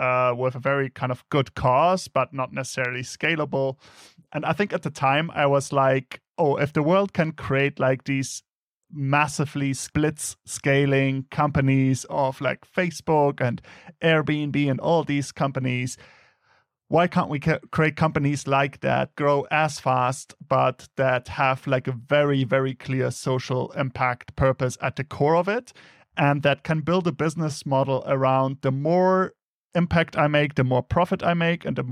uh, with a very kind of good cause, but not necessarily scalable. And I think at the time I was like, oh, if the world can create like these massively blitz scaling companies of like Facebook and Airbnb and all these companies why can't we create companies like that grow as fast but that have like a very very clear social impact purpose at the core of it and that can build a business model around the more impact i make the more profit i make and the